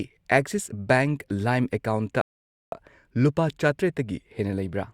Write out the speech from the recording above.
axis bank ꯂꯥꯏꯝ account ꯂꯨꯄꯥ ꯆꯇ꯭ꯔꯦꯠꯇꯒꯤ ꯍꯦꯟꯅ ꯂꯩꯕ꯭ꯔꯥ